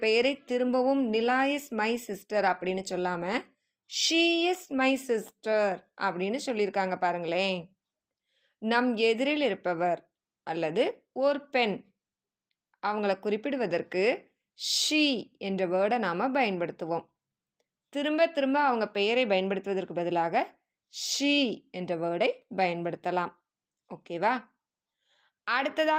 பெயரை திரும்பவும் நிலா is my sister அப்படின்னு சொல்லாமல் ஷீ இஸ் மை சிஸ்டர் அப்படின்னு சொல்லியிருக்காங்க பாருங்களேன் நம் எதிரில் இருப்பவர் அல்லது ஒரு பெண் அவங்கள குறிப்பிடுவதற்கு ஷீ என்ற வேர்டை நாம் பயன்படுத்துவோம் திரும்ப திரும்ப அவங்க பெயரை பயன்படுத்துவதற்கு பதிலாக ஷீ என்ற வேர்டை பயன்படுத்தலாம் ஓகேவா அடுத்ததாக